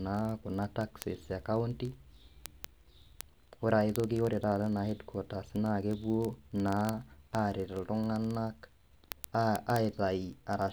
naa kuna taxes e county, kore aitoki oree taa anaa headquaters naa kepuo naa aret ltung'anak aitai